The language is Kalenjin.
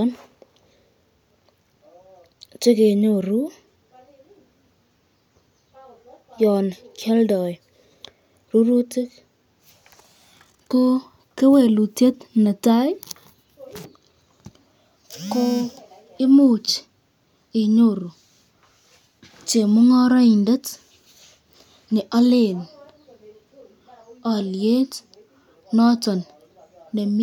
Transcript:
chekenyoru yon kialdoi rurutik, ko kewelutyet netai ko imuch inyoru chemungaraindet nealen alyet noton nemi